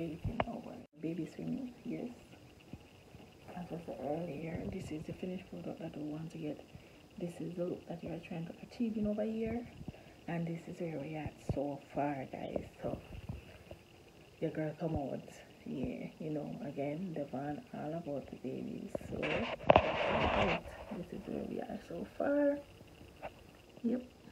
creating our baby swimming. Yes, as I said earlier this is the finished product that we want to get this is the look that we are trying to achieve in over here and this is where we are at so far guys so your girl come out yeah you know again the van all about the babies so this is where we are so far yep